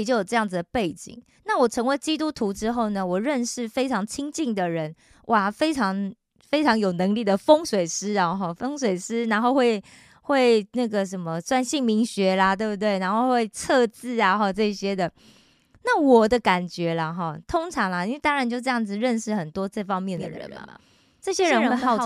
就有这样子的背景，那我成为基督徒之后呢，我认识非常亲近的人，哇，非常非常有能力的风水师啊，哈，风水师，然后会会那个什么算姓名学啦，对不对？然后会测字啊，哈，这些的。那我的感觉啦，哈，通常啦，因为当然就这样子认识很多这方面的人嘛，这些人会号